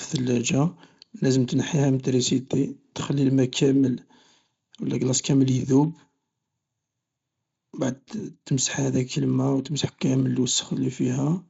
ثلاجة لازم تنحيها من التريسيتي نخليها كامل لاغلاص كامل يذوب امبعد تمسح هذاك الماء و تمسح كامل الماء اللي فيها